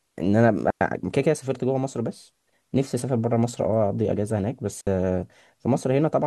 ان انا انا كده كده سافرت جوه مصر بس نفسي اسافر بره مصر اه اقضي اجازه هناك بس آه في مصر هنا طبعا